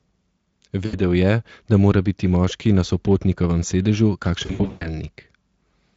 Vedel je, da mora biti moški na sopotnikovem sedežu kakšen poveljnik.